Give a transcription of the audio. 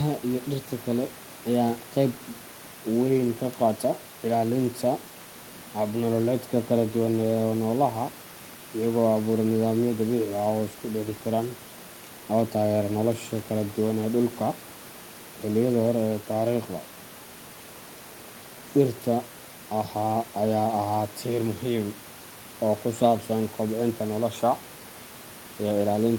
iyo dhirta kale ayaa qayb weyn ka qaata ilaalinta hab nololeedyo kala duwan oo noolaha, iyagoo abuura nidaamyo dabiici ah oo isku dheelitiran oo taageera nolosha kala duwan ee dhulka. Xilliyada hore ee taariikhda, dhirta ayaa ahaa tiir muhiim ah oo ku saabsan kobcinta nolosha iyo ilaalinta